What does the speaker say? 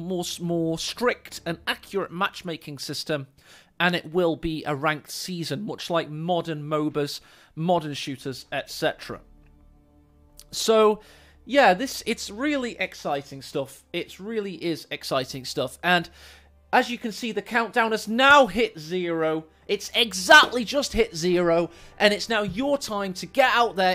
more, more strict and accurate matchmaking system, and it will be a ranked season, much like modern MOBAs, modern shooters, etc. So, yeah, this it's really exciting stuff. It really is exciting stuff, and as you can see, the countdown has now hit zero. It's exactly just hit zero, and it's now your time to get out there